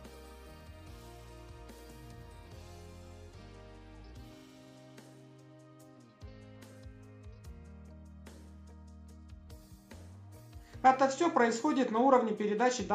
Это все происходит на уровне передачи